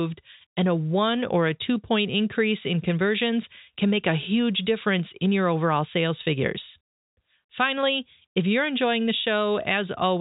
and a one or a two point increase in conversions can make a huge difference in your overall sales figures. Finally, if you're enjoying the show, as